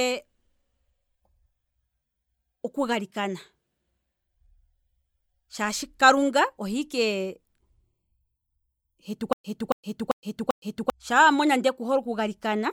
oku galikana, shaashi kalunga ohe ike hetu shaa wa mona ndele ku hole oku galikana